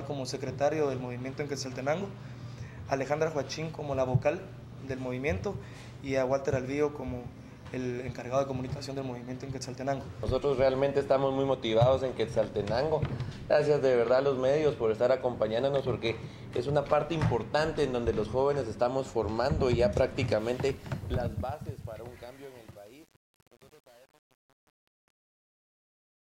como secretario del movimiento en Quetzaltenango, Alejandra Joachín como la vocal del movimiento y a Walter Alvío como el encargado de comunicación del movimiento en Quetzaltenango. Nosotros realmente estamos muy motivados en Quetzaltenango. Gracias de verdad a los medios por estar acompañándonos porque es una parte importante en donde los jóvenes estamos formando ya prácticamente las bases para un cambio en el país. Nosotros sabemos que Juntos por Guate es un movimiento